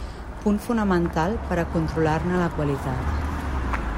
punt fonamental per a controlar-ne la qualitat.